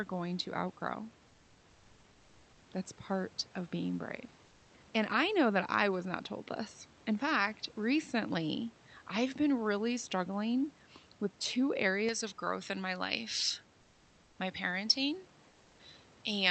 going to outgrow. That's part of being brave. And I know that I was not told this. In fact, recently, I've been really struggling with two areas of growth in my life my parenting and